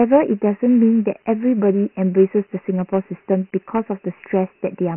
it doesn't mean that everybody embraces the Singapore system because of the stress that they are